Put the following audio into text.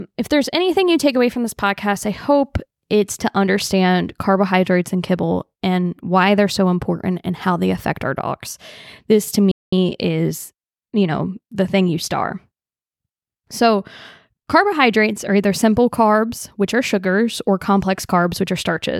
if there's anything you take away from this podcast, I hope it's to understand carbohydrates and kibble and why they're so important and how they affect our dogs. This to me is, you know, the thing you star. So, carbohydrates are either simple carbs, which are sugars, or complex carbs, which are starches.